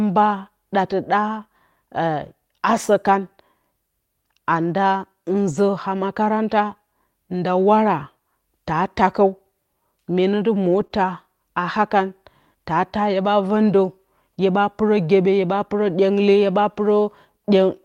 mba ɗatǝ ɗa asǝ kan anda nzǝ a makaranta nda warataa taakǝw menedɨ mota a hakan taa taadǝw a hye ɓa vǝn dǝhyeɓa pɨrǝ gyeɓe hye ɓa pɨrǝ ɗyengle